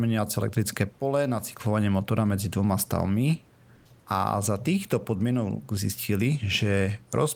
meniace elektrické pole na cyklovanie motora medzi dvoma stavmi a za týchto podmienok zistili, že